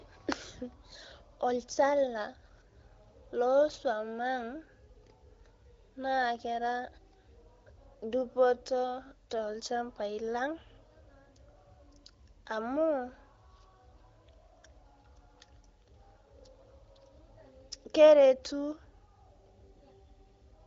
olchala losuam ang', naa kera dupoto tolchambai lang', amu, keretu